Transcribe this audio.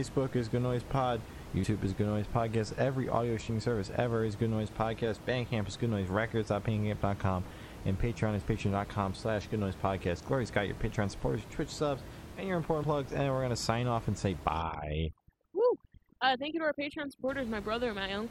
Facebook is Good Noise Pod. YouTube is Good Noise Podcast. Every audio streaming service ever is Good Noise Podcast. Bandcamp is Good Noise Records.bandcamp.com. And Patreon is patreon.com slash Good Noise Podcast. Glory's got your Patreon supporters, your Twitch subs, and your important plugs. And we're going to sign off and say bye. Woo! Uh, thank you to our Patreon supporters, my brother, my uncle,